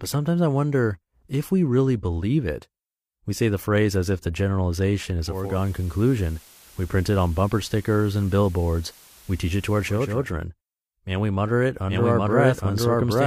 But sometimes I wonder if we really believe it. We say the phrase as if the generalization is a foregone conclusion. We print it on bumper stickers and billboards. We teach it to our children. And we mutter it under our breath when circumstances